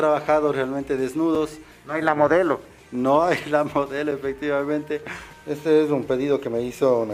trabajado realmente desnudos. No hay la modelo. No hay la modelo, efectivamente. Este es un pedido que me hizo una